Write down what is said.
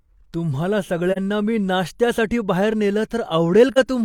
तुम्हाला सगळ्यांना मी नाश्त्यासाठी बाहेर नेलं तर आवडेल